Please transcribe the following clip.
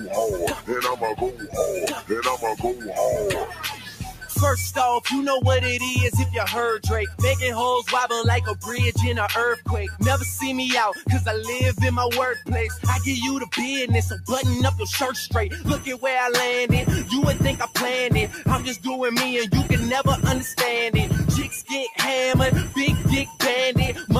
hard, and I'ma go hard, and I'ma go hard. First off, you know what it is if you heard Drake. Making holes wobble like a bridge in an earthquake. Never see me out, cause I live in my workplace. I give you the business, so button up your shirt straight. Look at where I landed, you would think I planned it. I'm just doing me and you can never understand it. Chicks get hammered, big dick bandit.